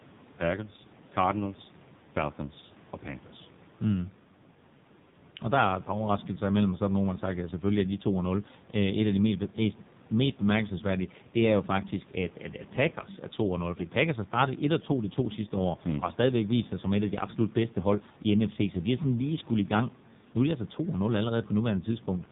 Packers, Cardinals, Falcons og Panthers. Mm. Og der er et par overraskelser imellem, og så er der nogen, der har sagt, at selvfølgelig er de 2-0. Øh, et af de mest, mest bemærkelsesværdige, det er jo faktisk, at, at, at Packers er 2-0, fordi Packers har startet 1-2 de to sidste år, mm. og stadigvæk vist sig som et af de absolut bedste hold i NFC, så de har sådan lige skulle i gang nu er de altså 2-0 allerede på nuværende tidspunkt,